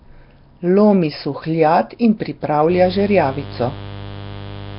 Lomi suhljad in pripravlja žerjavico.